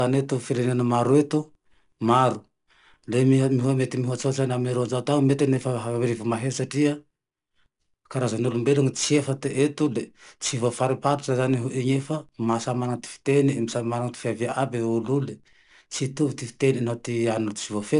tane ato amy ty firene maro eto maro, mety mihoatsohatsy roan-jato agne, mety nefa arivo mahere satria, karan'ny olombolone tsy efa ty eto le tsy voafariparitsy zane hoe ino fa ma-samy mana ty fiteniny noho samy mana fiaviay aby olo le tsy hitovy ty fiteniny naho ty anony, tsy voafehiko